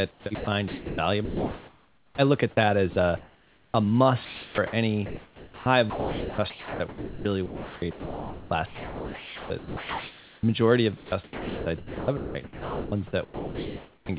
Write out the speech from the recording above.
that you find invaluable. I look at that as a, a must for any high volume customer that we really want to create a long lasting relationship with, which is the majority of the customers inside Tier 11 right now and the ones that will be